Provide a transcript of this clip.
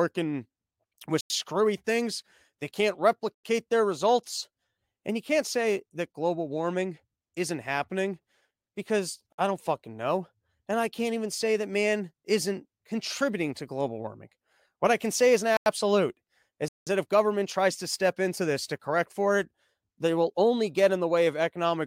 working with screwy things they can't replicate their results and you can't say that global warming isn't happening because I don't fucking know. And I can't even say that man isn't contributing to global warming. What I can say is an absolute is that if government tries to step into this to correct for it, they will only get in the way of economic